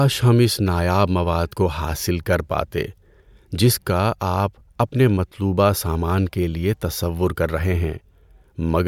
کاش ہم اس نایاب مواد کو حاصل کر پاتے جس کا آپ اپنے مطلوبہ سامان کے لیے تصور کر رہے ہیں، مگر